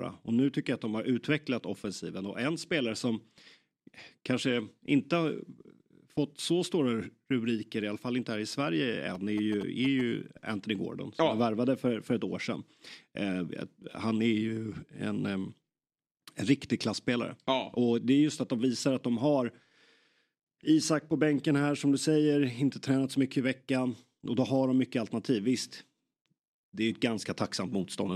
och nu tycker jag att de har utvecklat offensiven och en spelare som kanske inte fått så stora rubriker, i alla fall inte här i Sverige än, är ju, är ju Anthony Gordon som ja. värvade för, för ett år sedan. Eh, han är ju en, en riktig klassspelare. Ja. Och det är just att de visar att de har Isak på bänken här som du säger, inte tränat så mycket i veckan och då har de mycket alternativ. Visst, det är ju ett ganska tacksamt motstånd